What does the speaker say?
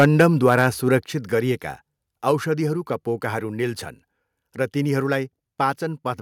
कन्डमद्वारा सुरक्षित गरिएका औषधिहरूका पोकाहरू निल्छन् र तिनीहरूलाई पाचन